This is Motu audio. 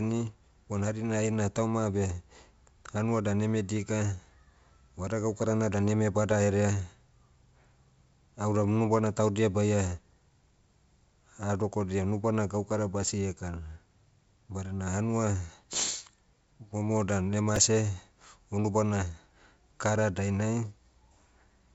hari na aina tauma beh, hanua dan eme dika, vada gaukarana dan eme badaherea. Auram unubana taudia baia, hadokodia unubana gaukara basie kara. Badana hanua, momo dan demase, unubana, kara dainai.